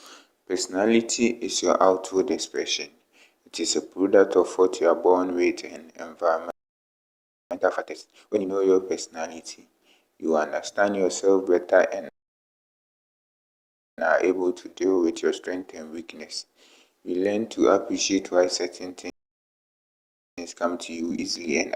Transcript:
Personality is your outward expression. It is a product of what you are born with and environmental factors. When you know your personality, you understand yourself better and are able to deal with your strength and weakness. You learn to appreciate why certain things come to you easily and